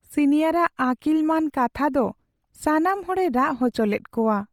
Senior ᱟᱜ ᱟᱹᱠᱤᱞᱢᱟᱹᱱ ᱠᱛᱷᱟ ᱫᱚ ᱥᱟᱱᱟᱢ ᱦᱚᱲᱮ ᱨᱟᱜ ᱦᱚᱪᱚ ᱞᱮᱫ ᱠᱚᱣᱟ ᱾